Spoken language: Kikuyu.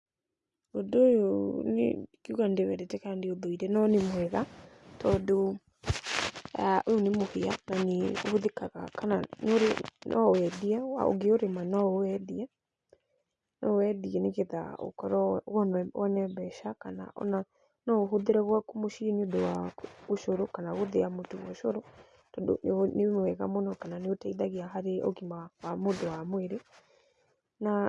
Ũndũ ũyũ ndingiuga nĩ ndĩwendete kana nĩ ndĩ ũthũire no nĩ mwega tondũ ũyũ nĩ muhĩa na nĩ ũhũthĩkaga kana no wendio. Ũngi ũrĩma no wendie nĩ getha ũkorwo wone mbeca kana no ũũ ũhũthĩre gwaku mũciĩ nĩ ũndũ wa ũcũrũ kana gũthĩa mũtu wa ũcũrũ tondũ nĩ mwega mũno kana nĩ ũteithagia ũgima wa mwĩrĩ. Na